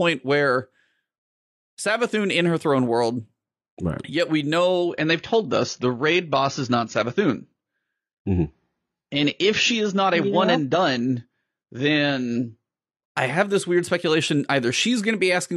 point where Savathun in her throne world. Right. Yet we know, and they've told us the raid boss is not Savathun. Mm-hmm. And if she is not a yeah. one and done, then I have this weird speculation either she's going to be asking